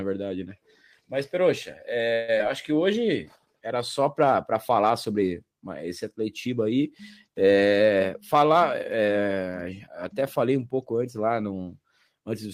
verdade, né? Mas, Peroxa, é, acho que hoje era só para falar sobre esse Atletiba aí. É, falar, é, até falei um pouco antes lá, no, antes de